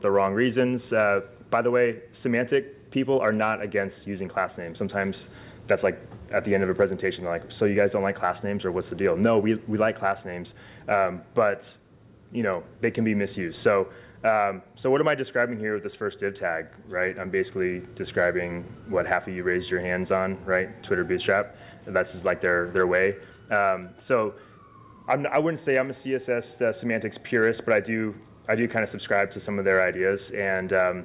the wrong reasons. Uh, by the way, semantic people are not against using class names. Sometimes that's like at the end of a presentation, They're like, so you guys don't like class names or what's the deal? No, we, we like class names, um, but you know, they can be misused. So um, so what am I describing here with this first div tag, right? I'm basically describing what half of you raised your hands on, right? Twitter Bootstrap. that's just like their, their way. Um, so I'm, I would not say I'm a CSS uh, semantics purist, but I do I do kind of subscribe to some of their ideas, and um,